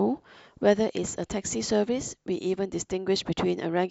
whether it's a taxi service we even distinguish between a regular